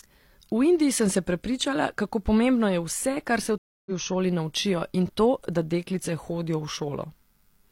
V Indiji sem se prepričala, kako pomembno je vse, kar se v šoli naučijo, in to, da deklice hodijo v šolo.